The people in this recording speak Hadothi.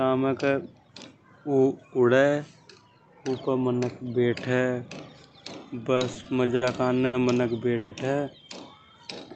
कम हे के ऊ उड़े उपे मनक बैठे बेस मजा कारने मनक बैठे।